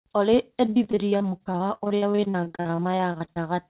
Olĩ endithĩrĩria mũkawa ũrĩa wĩna ngarama ya gatagate